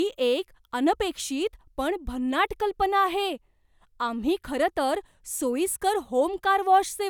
एक अनपेक्षित पण भन्नाट कल्पना आहे! आम्ही खरं तर सोयीस्कर होम कार वॉश सेवा